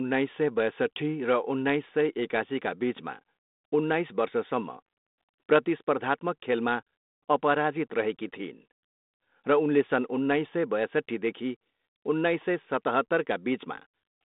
उन्नाइस सय बयसट्ठी र उन्नाइस सय एकासीका बिचमा उन्नाइस वर्षसम्म प्रतिस्पर्धात्मक खेलमा अपराजित रहेकी थिइन् र उनले सन् उन्नाइस सय बयसट्ठीदेखि उन्नाइस सय सतहत्तरका बिचमा